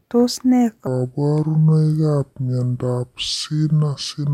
Tos ne kaborunoikab miondop sener